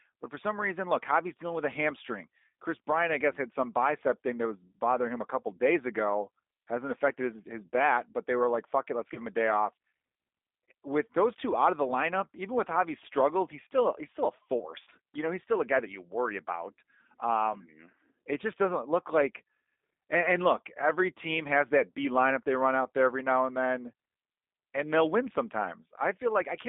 But for some reason, look, Javi's dealing with a hamstring. Chris Bryant, I guess, had some bicep thing that was bothering him a couple days ago. Hasn't affected his, his bat, but they were like, fuck it, let's give him a day off with those two out of the lineup, even with Javi's struggles, he's still he's still a force. You know, he's still a guy that you worry about. Um, mm-hmm. It just doesn't look like. And, and look, every team has that B lineup they run out there every now and then, and they'll win sometimes. I feel like I can't